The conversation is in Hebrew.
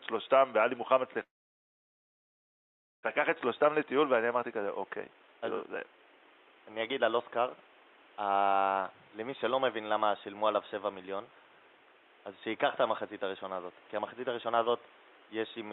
שלושתם, ואלי מוחמד, סליחה, ולקח את שלושתם לטיול, ואני אמרתי כזה, אוקיי. אז... לא, זה... אני אגיד על אוסקר, Uh, למי שלא מבין למה שילמו עליו 7 מיליון, אז שייקח את המחצית הראשונה הזאת. כי המחצית הראשונה הזאת, יש עם